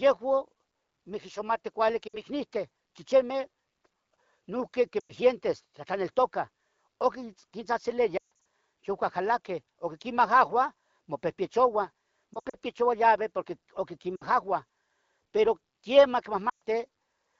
yehuon mihixmateh cuale quiemeh icniteh. chichimeh, nunqui quiemeh gientes tlahtlaneltocah oquin quintzahtzeleya yucahcalaquh, oc quimahahuah mopehpichouah. mopepechouan yaveh porque oc qimahahuah, pero quiemah quimahmatih.